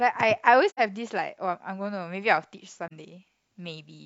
like I I always have this like oh I'm going to maybe I will teach someday maybe